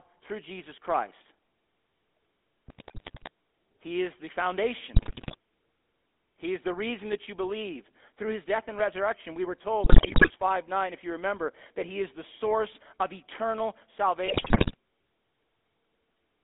through Jesus Christ. He is the foundation he is the reason that you believe. Through his death and resurrection, we were told in Hebrews 5 9, if you remember, that he is the source of eternal salvation.